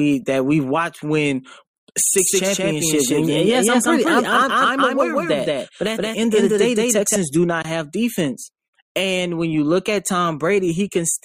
we that we watched win six championships. And yes, I'm pretty I'm I'm I'm aware of that. But at the end of the day, the Texans do not have defense. And when you look at Tom Brady, he can